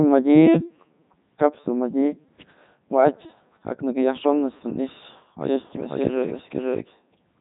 madyë kapch dun mëdyë wa'atyë ak nëkë yajxon ëch dun i'ixë oyatyë bi'i a'ax kyëxëk.